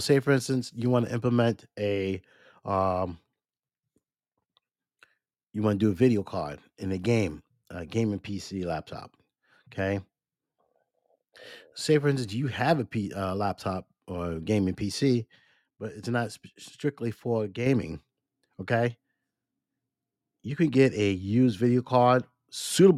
say for instance, you want to implement a, um, you want to do a video card in a game, a gaming PC laptop. Okay. Say for instance, you have a P, uh, laptop or gaming PC, but it's not sp- strictly for gaming okay, you can get a used video card suitable